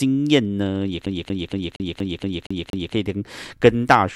经验呢？也可以跟跟大